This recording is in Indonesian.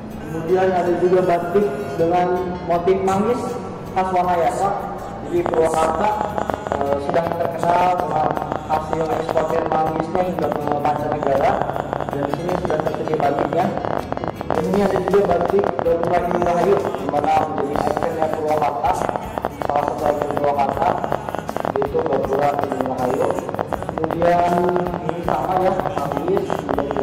kemudian ada juga batik dengan motif manggis Haswana Yasa di Purwakarta e, sudah terkenal dengan hasil eksportir manggisnya hingga ke mancanegara dan di sini sudah tersedia batiknya dan ini ada juga batik Garuda Hindu Rahayu di mana menjadi ikonnya Purwakarta salah satu ikon Purwakarta yaitu Garuda Hindu Rahayu kemudian ini sama ya manggis kemudian